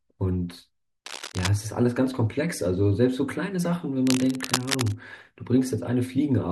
Und ja, es ist alles ganz komplex. Also selbst so kleine Sachen, wenn man denkt, keine Ahnung, du bringst jetzt eine Fliegenart